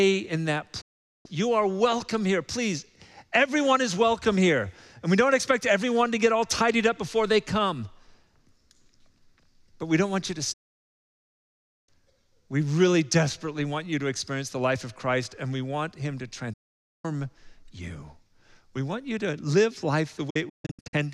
in that You are welcome here. Please, everyone is welcome here. And we don't expect everyone to get all tidied up before they come. But we don't want you to stay We really desperately want you to experience the life of Christ, and we want Him to transform you. We want you to live life the way it was intended